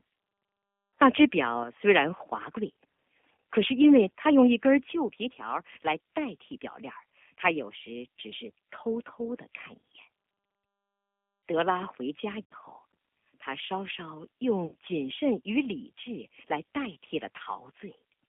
那只表虽然华贵，可是因为他用一根旧皮条来代替表链，他有时只是偷偷的看一眼。德拉回家以后，他稍稍用谨慎与理智来代替了陶醉。